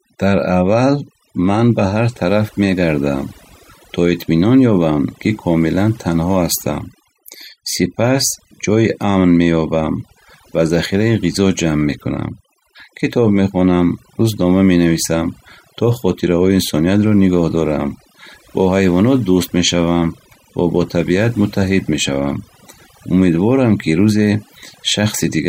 Дар аввал ман ба ҳар тараф мегардам, то итминон ёбам, ки комилан танҳо ҳастам. Сипас, ҷойи амн меёбам ва захираи ғизо ҷамъ мекунам. Китоб мехонам, рӯзнома менависам, то хотираҳои инсониятро нигоҳ дорам. Бо ҳайвонот дӯст мешавам ва бо табиат муттаҳид мешавам. Умедворам, ки рӯзе шахси